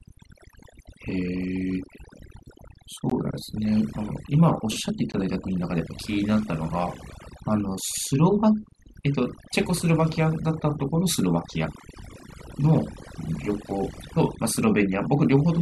へえ、そうなんですね。あの、今おっしゃっていただいた国の中でやっぱ気になったのが、あの、スロバ、えっと、チェコスロバキアだったところのスロバキアの旅行と、まあ、スロベニア、僕両方と